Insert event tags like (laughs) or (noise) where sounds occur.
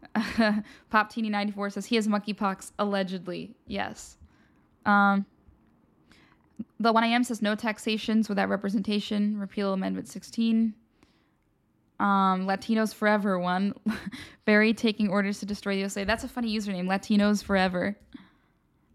(laughs) Pop Teeny 94 says he has monkeypox allegedly. Yes. Um, the 1IM says no taxations without representation, repeal Amendment 16. Um, Latinos Forever one. (laughs) Barry taking orders to destroy the USA. That's a funny username, Latinos Forever.